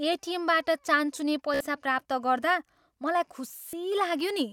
एटिएमबाट चानचुने पैसा प्राप्त गर्दा मलाई खुसी लाग्यो नि।